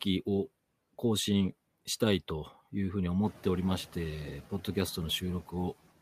記を更新したいというふうに思っておりまして、ポッドキャストの収録を、